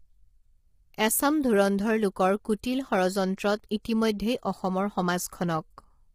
এচাম ধুৰন্ধৰ লোকৰ কুটিল ষড়যন্ত্ৰত ইতিমধ্যেই অসমৰ সমাজখনক